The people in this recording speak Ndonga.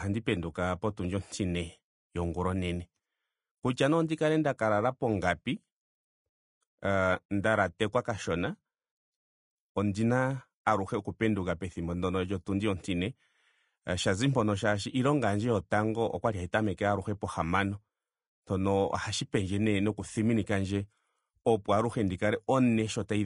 ohandi penduka potundi ontine yongula onene. Kutya nee ndi kale ndaka lala pongapi. aah nda latekwa kashona. ondina aluhe oku penduka pethimbo ndyoa lyotundi ontine. shazai mpono shaashi iilonga yandje yotango okwali hayi tameke aluhe pohamano. Mpono ohashi pendje nee noku thiminikandje opo aluhe ndi kale sho one tayi